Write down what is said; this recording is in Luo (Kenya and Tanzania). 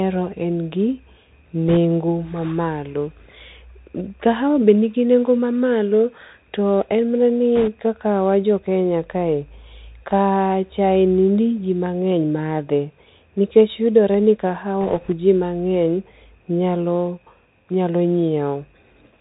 ahero en gi nengo mamalo. Kahawa be nigi nengo mamalo to en mana ni kaka wan jo Kenya kae chae nindi jii mang'eny madhe. Nikech yudore ni kahawa ok ji mang'eny nyalo nyiew.